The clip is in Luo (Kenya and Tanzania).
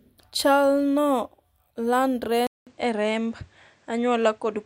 chal no landre e remb anyuola kod